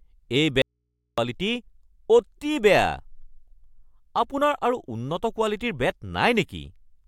এই কোৱালিটী অতি বেয়া। আপোনাৰ আৰু উন্নত কোৱালিটীৰ বেট নাই নেকি?